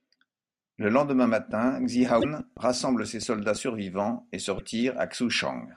Le lendemain matin, Xiahou Dun rassemble ses soldats survivants et se retire à Xuchang.